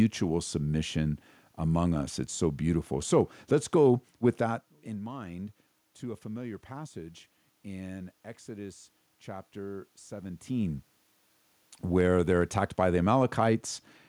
mutual submission among us. It's so beautiful. So let's go with that in mind to a familiar passage in Exodus chapter 17, where they're attacked by the Amalekites